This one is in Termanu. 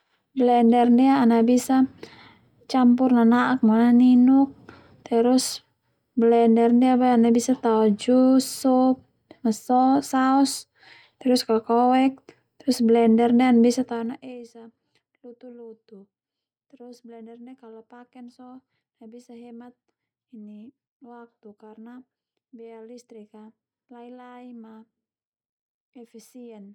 Blender ndia ana bisa campur nana'ak no naninuk terus blender ndia Boe ana bisa tao jus sup saos terus kakauoek, blender ndia ana bisa tao na es a lutu-lutu terus blender ndia kalo paken so na bisa hemat waktu karna biaya listrik a lai-lai ma efisien.